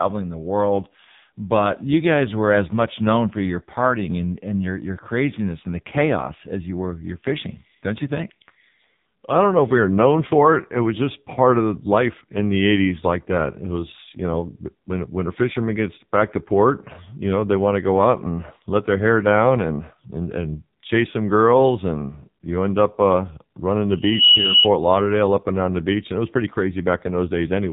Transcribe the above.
traveling the world. But you guys were as much known for your partying and, and your, your craziness and the chaos as you were your fishing, don't you think? I don't know if we were known for it. It was just part of the life in the 80s like that. It was, you know, when when a fisherman gets back to port, you know, they want to go out and let their hair down and and, and chase some girls and you end up uh, running the beach here in Fort Lauderdale up and down the beach and it was pretty crazy back in those days anyway.